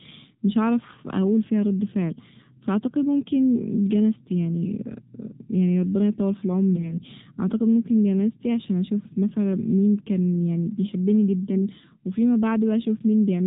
مش هعرف أقول فيها رد فعل فأعتقد ممكن جنازتي يعني ربنا يطول فالعمر يعني ، اعتقد ممكن جنازتي عشان أشوف مثلا مين كان يعني بيحبني جدا وفيما بعد بقى أشوف مين بيعملي